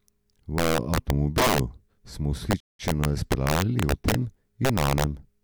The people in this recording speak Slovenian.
V avtomobilu smo vzhičeno razpravljali o tem in onem.